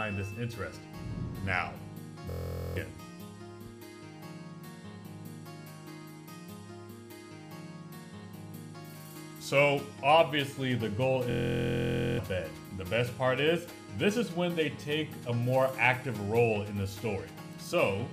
find this interesting. Now, begin. So, obviously, the goal is Bhed. The best part is, this is when they take a more active role in the story. So,